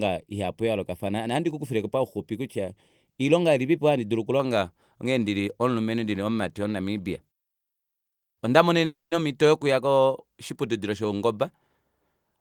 ihapu yayoolokafana nohandi kukufileko pauxupi kutya oilonga ilipipo oyo handi dulu okulonga onghee ndili omulumenhu ndili omumati omu namibia ondamonene omito yokuya koshiputudilo shoungoba